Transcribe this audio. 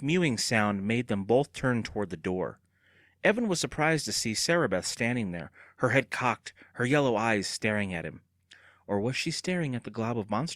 mewing sound made them both turn toward the door. Evan was surprised to see Sarabeth standing there, her head cocked, her yellow eyes staring at him. Or was she staring at the glob of monster